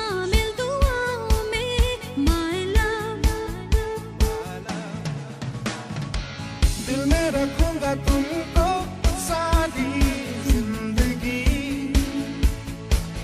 दूंगा तुमको सारी जिंदगी